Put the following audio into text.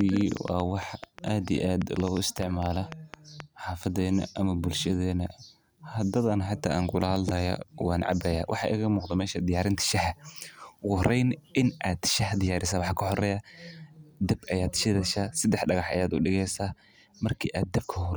Runtii waa wax aad iyo aad loga isticmalo xafadena ama bulshadena, hadathan hadaa aan kula hadlayo wan cabi hayaa, waxaa iga muqdo halkan diyarinta shaha, ugu horeyn ina diyariso shaha waxaa kahooreya, daab aya shideysaa, digaxya aya udigeysaa, marki aad dabka